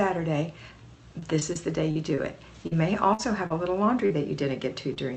Saturday, this is the day you do it. You may also have a little laundry that you didn't get to during